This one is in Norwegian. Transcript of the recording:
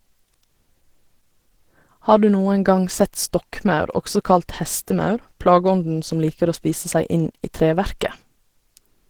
Har du noen gang sett stokkmaur, også kalt hestemaur , plageånden som liker å spise seg inn i treverket?